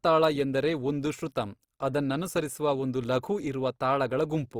ತಾಳ ಎಂದರೆ ಒಂದು ಶ್ರುತಮ್, ಅದನ್ನನುಸರಿಸುವ ಒಂದು ಲಘು ಇರುವ ತಾಳಗಳ ಗುಂಪು.